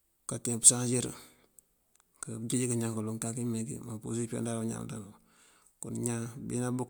kanteen pusansir. Kajeeji kañan kuloŋ kakí mee kí mëmpusir kayandar ná bañaan bëmënţamun. Kon ñaan bí nabúke